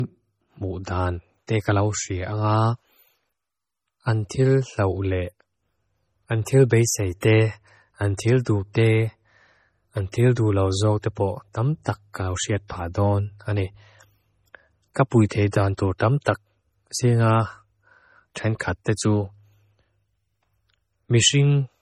Antheldu de, antheldu lau zo tepo tam tak kaaw xet paadon. Ani, kapuite dan tur tam tak. Senga chen khat te tu mishing